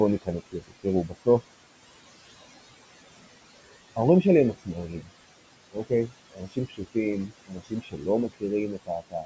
בואו ניכנס לזה. תראו, בסוף, ההורים שלי הם עצמאים, אוקיי? אנשים פשוטים, אנשים שלא מכירים את, את,